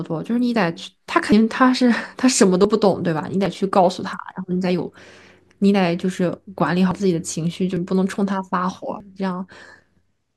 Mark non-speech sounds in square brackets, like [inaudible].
多，就是你得去，他肯定他是 [laughs] 他什么都不懂，对吧？你得去告诉他，然后你得有，你得就是管理好自己的情绪，就你不能冲他发火。这样，